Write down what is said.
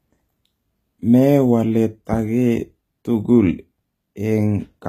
me walet age tugul en